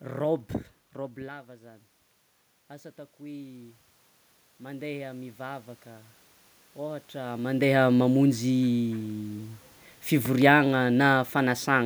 robe; robe lava zany asa ataoko hoe mandeha mivavaka, ohatra mandeha mamonjy fivoriana na fanasana